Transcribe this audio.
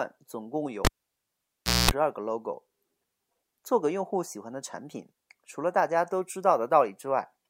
总共有十二个 logo。做个用户喜欢的产品，除了大家都知道的道理之外，